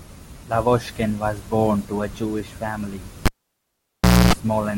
Lavochkin was born to a Jewish family Smolensk.